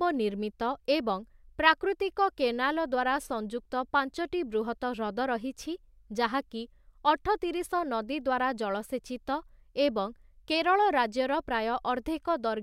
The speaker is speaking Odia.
ନିର୍ମିତ ଏବଂ ପ୍ରାକୃତିକ କେନାଲ ଦ୍ୱାରା ସଂଯୁକ୍ତ ପାଞ୍ଚଟି ବୃହତ ହ୍ରଦ ରହିଛି, ଯାହାକି ଅଠତିରିଶ ନଦୀ ଦ୍ୱାରା ଜଳସେଚିତ ଏବଂ କେରଳ ରାଜ୍ୟର ପ୍ରାୟ ଅର୍ଦ୍ଧେକ